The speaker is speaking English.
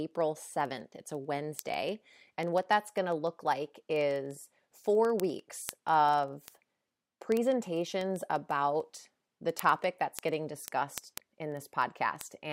april 7th it's a wednesday and what that's going to look like is four weeks of presentations about the topic that's getting discussed in this podcast